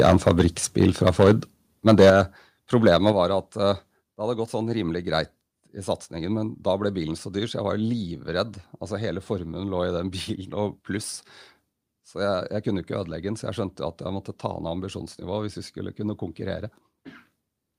jeg en fabrikksbil fra Ford. Men det, Problemet var at eh, det hadde gått sånn rimelig greit i satsningen, men da ble bilen så dyr, så jeg var livredd. Altså Hele formuen lå i den bilen, og pluss. Så jeg, jeg kunne ikke ødelegge den, så jeg skjønte at jeg måtte ta ned ambisjonsnivået hvis vi skulle kunne konkurrere.